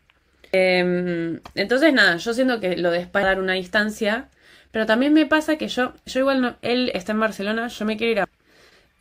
Em, entonces, nada, yo siento que lo de España a dar una distancia, pero también me pasa que yo, yo igual no, él está en Barcelona, yo me quiero ir a